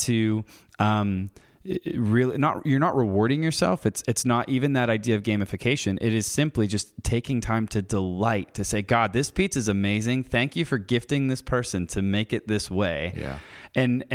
to. Um, really not you're not rewarding yourself it's it's not even that idea of gamification it is simply just taking time to delight to say god this pizza is amazing thank you for gifting this person to make it this way yeah and